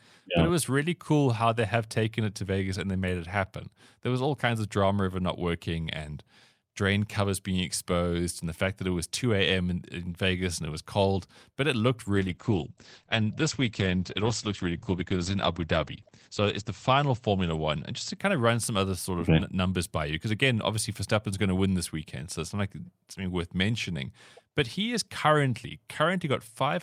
yeah. but it was really cool how they have taken it to Vegas and they made it happen. There was all kinds of drama over not working and drain covers being exposed and the fact that it was 2 a.m. In, in, Vegas and it was cold, but it looked really cool. And this weekend, it also looks really cool because it's in Abu Dhabi. So it's the final Formula One. And just to kind of run some other sort of okay. n- numbers by you, because again, obviously Verstappen's going to win this weekend. So it's not like something worth mentioning. But he is currently, currently got